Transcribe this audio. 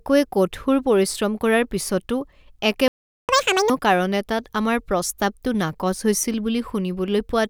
কঠোৰ পৰিশ্ৰম কৰাৰ পিছতো একেবাৰে সামান্য কাৰণ এটাত আমাৰ প্ৰস্তাৱটো নাকচ হৈছিল বুলি শুনিবলৈ